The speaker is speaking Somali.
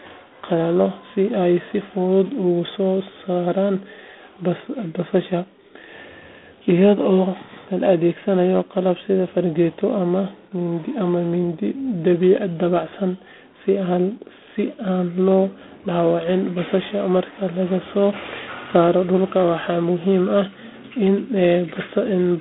qallalo si ay si fudud uga soo saaraan basalaha iyadoo la adeegsanayo qalab sida fargeeto ama mindi dabacsan si aan loo dhaawacin basalaha marka laga soo saaro dhulka waxaa muhiim ah in